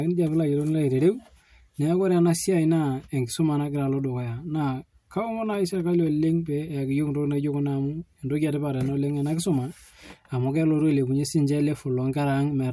ore enasiai naa enkisuma naloito dukuya naa kaomon naaji sirkali oleng pee eyaki iyiok ntokitin naijio Kuna amu enetipat oleng ena kisuma amu kelotu ailepunyie sinche level oo nkera ang